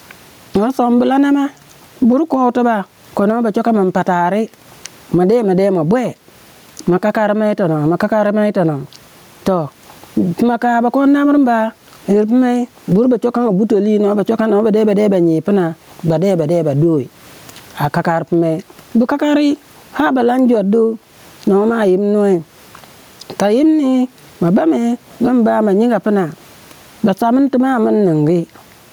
Noh sombu ladau ma bur kowe tubak ko noh ba chwaka min patari ma de ma de ma bwe ma kakari mai yitonah. Toh puna ka bakor namirba yir pumai bur ba chwakanga burtoli noh ba chwaka noh bade ba nyi pina ba de ba duyi a kakari pimai. Bu kakari har ba lan jor du noh ma yimnuwei ka yimni ma bame, bam ba ma nyinga pina ba samin yir tu ma amin ningu